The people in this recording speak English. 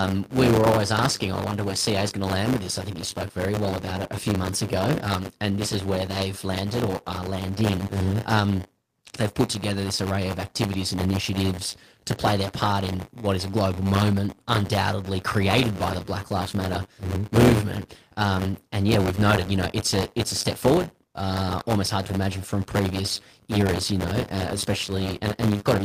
Um, we were always asking, oh, I wonder where CA is going to land with this. I think you spoke very well about it a few months ago, um, and this is where they've landed or are landing. Mm-hmm. Um, they've put together this array of activities and initiatives to play their part in what is a global moment, undoubtedly created by the Black Lives Matter mm-hmm. movement. Um, and yeah, we've noted, you know, it's a it's a step forward. Uh, almost hard to imagine from previous eras, you know, uh, especially, and, and you've got to be